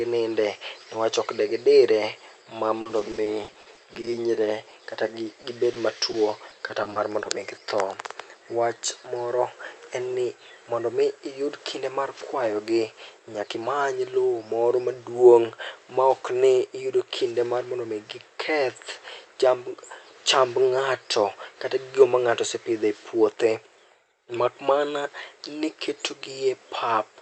gininde newach ok ni gidire mar mondo mi gihinyre kata gibed matuo kata mar mondo mi githo. Wach moro en ni mondo mi iyud kinde mar kwayogi nyaka imany lum moro maduong' maok ni giyudo kinde mar mondo mi kik giketh chamb, chamb ng'ato kata gigo ma ng'ato osepidho e puothe mak mana ni iketogi e pap